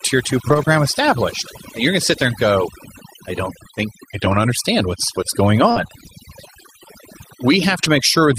tier two program established. And you're going to sit there and go, I don't think I don't understand what's what's going on we have to make sure